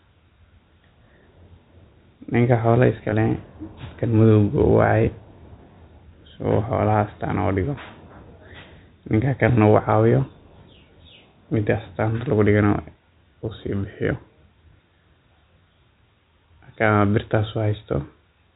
Ninka xoolaha iska leh — ninkaan madowga ah — wuxuu rabaa in xoolahaas uu astaan ku dhigo. Ninkaan kalena waa cawiye. Midda astaanta lagu dhigana uu sii bixinayo. Ninkaan birtaas u hayo